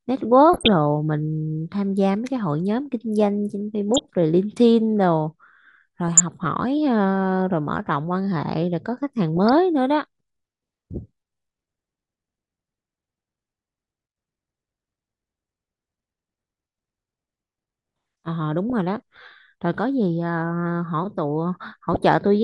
network rồi mình tham gia mấy cái hội nhóm kinh doanh trên Facebook rồi LinkedIn đồ rồi học hỏi ờ, rồi mở rộng quan hệ rồi có khách hàng mới nữa đó ờ đúng rồi đó rồi có gì ờ, hỗ tụ hỗ trợ tôi với